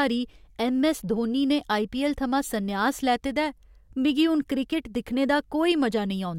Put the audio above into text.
खढारी M. S. Dhoni ने I. P. L. थमां सन्यास लैते दा ऐ, मिगी हून क्रिकट दिक्खने दा कोई मजा नेईं